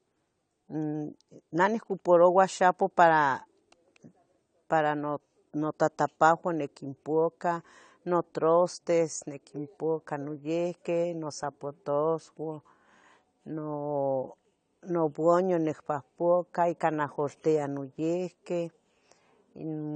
Nneh ncuparoua xapoh para, para no notatapahua niquinpuca, notrostes niquinpuca niyihqui, nozapatosuah, no, no buaño nicpahpuca, ica nahgoltia noyihqui,